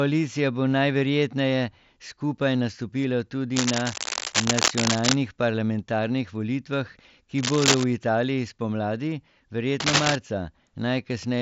koalicija bo najverjetneje skupaj nastopila tudi na nacionalnih parlamentarnih volitvah, ki bodo v Italiji spomladi, verjetno marca, najkasneje